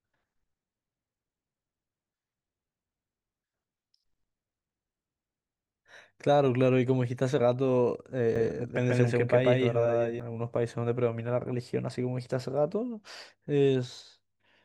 Claro, claro, y como dijiste hace rato, eh, depende según qué país, ¿verdad? Y en algunos países donde predomina la religión, así como dijiste hace rato, es